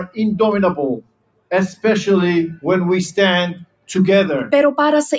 indomitable, especially when we stand together. Pero para sa